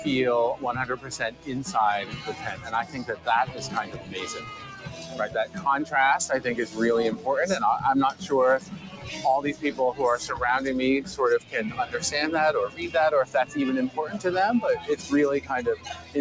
feel 100% inside the tent. And I think that that is kind of amazing, right? That contrast, I think, is really important. And I, am not sure all these people who are surrounding me sort of can understand that or read that or if that's even important to them, but it's really kind of